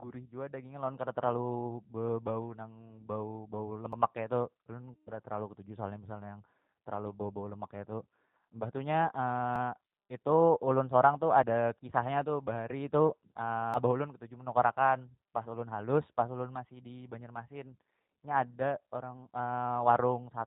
gurih jua daging nya lawan kada terlalu bebau nang bau- bau lemak- lemak keitu ulun terlalu ketuju soalnya misalnya yang terlalu bebau lemak keitu mbah tu nya itu ulun sorang tu ada kisahnya tu bahari tu abah ulun ketuju menukar akan pas ulun halus pas ulun masih di banjarmasin nya ada orang warung